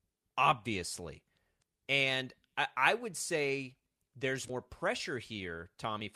obviously. And I, I would say there's more pressure here, Tommy,